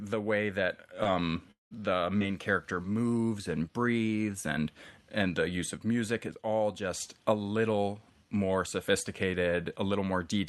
the way that um, the main character moves and breathes, and and the use of music is all just a little more sophisticated, a little more